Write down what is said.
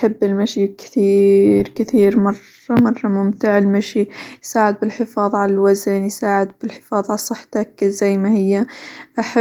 يحب المشي كثير كثير مرة مرة ممتع المشي، يساعد بالحفاظ على الوزن، يساعد بالحفاظ على صحتك زي ما هي،